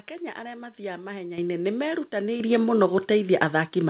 Kenya arĩa mathiaga mahenya-inĩ nĩ merutanĩirie mũno gũteithia athaki